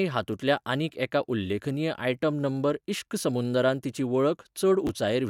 हातूंतल्या आनीक एका उल्लेखनीय आयटम नंबर 'इश्क समुंदर'न तिची वळख चड उंचायेर